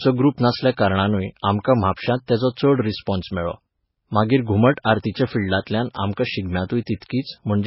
Group नासल्या कारणानूय आमकां म्हापशांत तेचो चड रिस्पॉन्स मेळ्ळो. मागीर घुमट आरतीच्या फिल्डांतल्यान आमकां शिगम्यांतूय तितकीच, म्हणजे